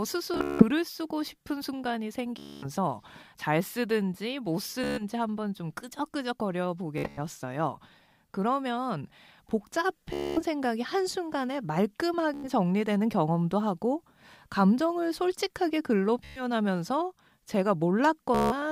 스스로 글을 쓰고 싶은 순간이 생기면서 잘 쓰든지 못 쓰든지 한번 좀 끄적끄적 거려 보게 되었어요. 그러면 복잡했던 생각이 한순간에 말끔하게 정리되는 경험도 하고 감정을 솔직하게 글로 표현하면서 제가 몰랐거나